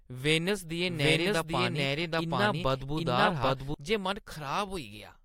Venice दियें नैह्‌रें दा पानी इन्ना बदबूदार हा जे मन खराब होई गेआ।